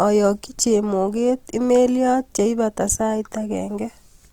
ayakchi chemoget imeliot yeibata sait agenge.